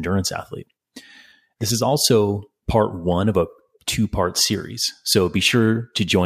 endurance athlete. This is also part one of a two part series. So be sure to join